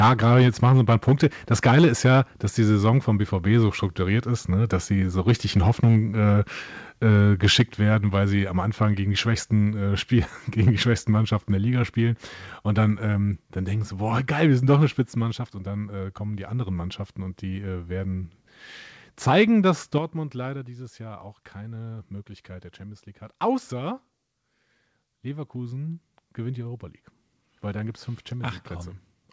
ja, gerade jetzt machen sie ein paar Punkte. Das Geile ist ja, dass die Saison vom BVB so strukturiert ist, ne? dass sie so richtig in Hoffnung äh, äh, geschickt werden, weil sie am Anfang gegen die schwächsten äh, Spiel, gegen die schwächsten Mannschaften der Liga spielen. Und dann, ähm, dann denken sie, boah, geil, wir sind doch eine Spitzenmannschaft. Und dann äh, kommen die anderen Mannschaften und die äh, werden zeigen, dass Dortmund leider dieses Jahr auch keine Möglichkeit der Champions League hat, außer Leverkusen gewinnt die Europa League. Weil dann gibt es fünf Champions League-Plätze.